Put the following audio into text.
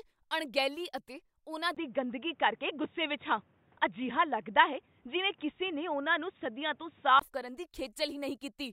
ਅਣਗਹਿਲੀ ਅਤੇ ਉਨ੍ਹਾਂ ਦੀ ਗੰਦਗੀ ਕਰਕੇ ਗੁੱਸੇ ਵਿੱਚ ਹਾਂ। ਅਜਿਹਾ ਲੱਗਦਾ ਹੈ ਜਿਵੇਂ ਕਿਸੇ ਨੇ ਉਨ੍ਹਾਂ ਨੂੰ ਸਦੀਆਂ ਤੋਂ ਸਾਫ਼ ਕਰਨ ਦੀ ਖੇਚੱਲ ਹੀ ਨਹੀਂ ਕੀਤੀ।